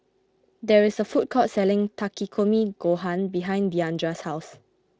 there is a food court selling Takikomi Gohan behind Diandra's house